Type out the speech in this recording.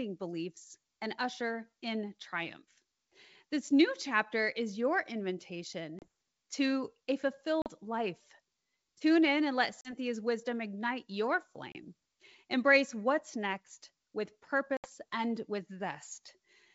beliefs and usher in triumph. This new chapter is your invitation to a fulfilled life. Tune in and let Cynthia's wisdom ignite your flame. Embrace what's next with purpose and with zest.